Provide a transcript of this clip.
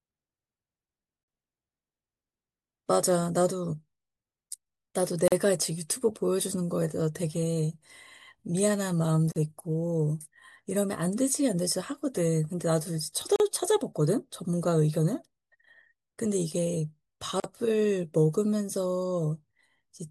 맞아. 나도, 나도 내가 지금 유튜브 보여주는 거에 대해서 되게 미안한 마음도 있고, 이러면 안 되지, 안 되지 하거든. 근데 나도 이제 쳐다, 찾아봤거든? 전문가 의견을? 근데 이게 밥을 먹으면서 이제